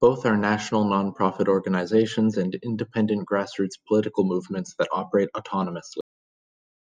Both are national nonprofit organizations and independent grassroots political movements that operate autonomously.